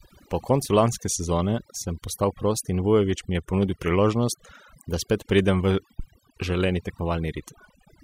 Po koncu lanske sezone sem postal prost in Vujović mi je ponudil priložnost, da spet pridem v želeni tekmovalni ritem.